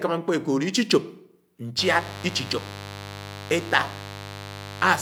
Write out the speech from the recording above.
ekama nkpo ekoodo, ichichop, nchiad, ichichop eta, ase